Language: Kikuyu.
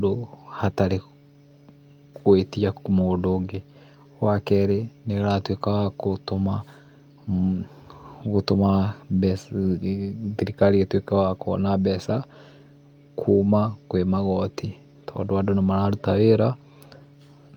hatarĩ gwĩtia mũndũ ũngĩ. Wakerĩ, nĩũratuĩka wagũtũma mbeca, thirikari ĩtuĩke yakwona mbeca kuma kwĩmagoti tondũ andũ nĩmararuta wĩra